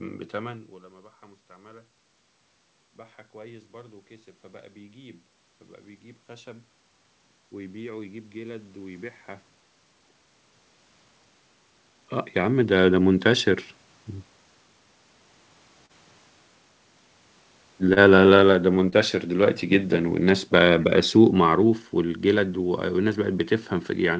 بتمن ولما باعها مستعملة باعها كويس برضه وكسب فبقى بيجيب فبقى بيجيب خشب ويبيعه ويجيب جلد ويبيعها اه يا عم ده ده منتشر لا لا لا لا ده منتشر دلوقتي جدا والناس بقى بقى سوق معروف والجلد و- والناس بقت بتفهم في يعني